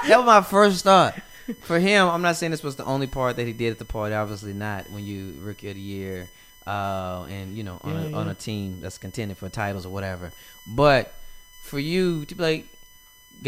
that was my first thought. For him, I'm not saying this was the only part that he did at the party. Obviously not. When you rookie of the year, uh, and you know on yeah, a, yeah. on a team that's contending for titles or whatever. But for you to be like,